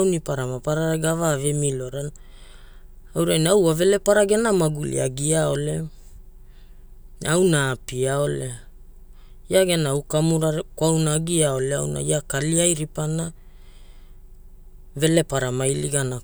aunipara maparara gavaa vemilorana. Aurai au wa wavelepara gena maguli agiaole auna apiaole, iana gena au kamuna kauna auna agiaole auna ia kali ai ripana, velepara mailigana